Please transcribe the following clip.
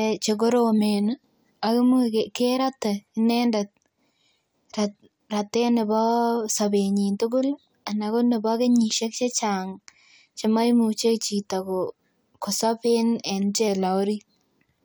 chekoromen Ako imuch kerote inendet ratet nebo sobenyin tugul anan ko nebo kenyisiek chechang chemaimuche chito ko sob en chela orit